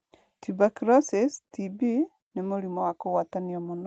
Tuberculosis (TB) nĩ mũrimũ wa kũgwatanio mũno.